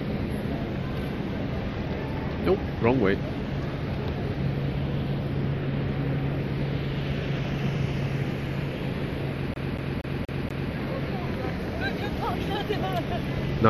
Nope, wrong way. Now